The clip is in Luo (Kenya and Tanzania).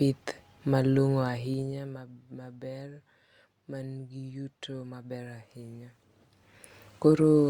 pith malong'o ahinya maber mangi yuto maber ahinya. Koro